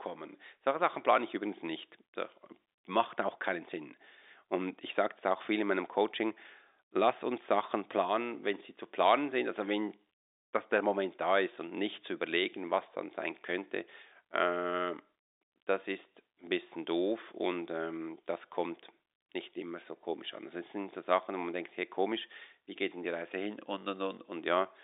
Solche Sachen plane ich übrigens nicht. Das macht auch keinen Sinn. Und ich sage das auch viel in meinem Coaching, lass uns Sachen planen, wenn sie zu planen sind, also wenn dass der Moment da ist und nicht zu überlegen, was dann sein könnte, äh, das ist ein bisschen doof und ähm, das kommt nicht immer so komisch an. Also es sind so Sachen, wo man denkt, hey, komisch, wie geht denn die Reise hin und und und und ja,